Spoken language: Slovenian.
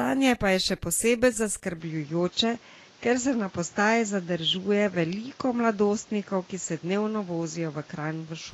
Stanje pa je še posebej zaskrbljujoče, ker se na postaji zadržuje veliko mladostnikov, ki se dnevno vozijo v Kranj v